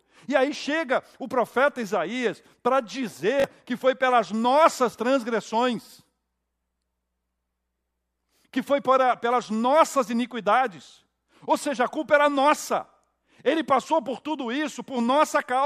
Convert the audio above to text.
E aí chega o profeta Isaías para dizer que foi pelas nossas transgressões, que foi para, pelas nossas iniquidades, ou seja, a culpa era nossa. Ele passou por tudo isso por nossa